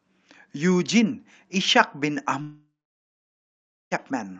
You Jin Ishak Bin Ahmad Chapman